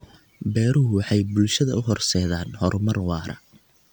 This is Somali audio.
Beeruhu waxay bulshada u horseedaan horumar waara.